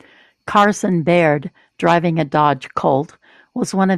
Carson Baird, driving a Dodge Colt, was one of